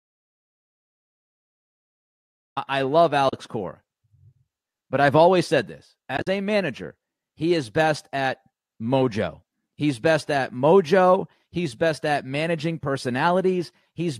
I, I love Alex Cora. But I've always said this as a manager, he is best at mojo. He's best at mojo He's best at managing personalities. He's